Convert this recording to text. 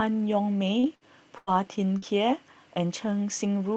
Han Yong May Phua Thin Kiay and Cheng Xinru